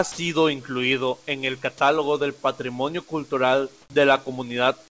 sido incluido en el catálogo del patrimonio cultural de la Comunidad